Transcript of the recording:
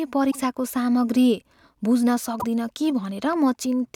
परीक्षाको सामग्री बुझ्न सक्दिन कि भनेर म चिन्तित